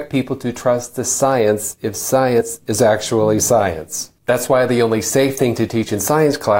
people to trust the science if science is actually science? That's why the only safe thing to teach in science